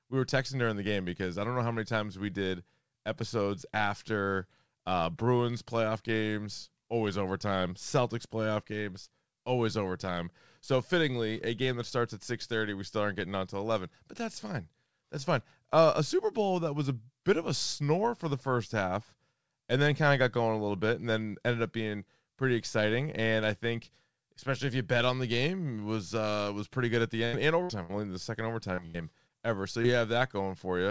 We were texting during the game because I don't know how many times we did episodes after uh, Bruins playoff games, always overtime. Celtics playoff games, always overtime. So fittingly, a game that starts at 6:30, we still aren't getting on until 11. But that's fine. That's fine. Uh, a Super Bowl that was a bit of a snore for the first half, and then kind of got going a little bit, and then ended up being pretty exciting. And I think especially if you bet on the game, was uh, was pretty good at the end and overtime. Only the second overtime game ever, so you have that going for you,